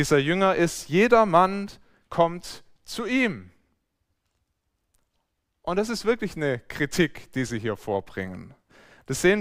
dieser Jünger ist, jeder Mann kommt zu ihm. Und das ist wirklich eine Kritik, die sie hier vorbringen. Das sehen